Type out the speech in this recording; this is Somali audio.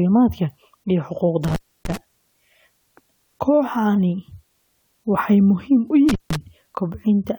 caafimaadka, iyo xuquuqda Kooxahani waxay muhiim u kobcinta